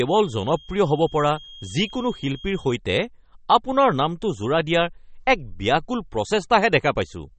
কেৱল জনপ্ৰিয় হ'ব পৰা যিকোনো শিল্পীৰ সৈতে আপোনাৰ নামটো জোৰা দিয়াৰ এক ব্যাকুল প্ৰচেষ্টাহে দেখা পাইছোঁ।